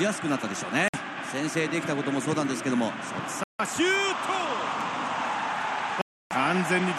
やすくなったでしょうね先制できたこともそうなんですけどもさあシュート完全にディ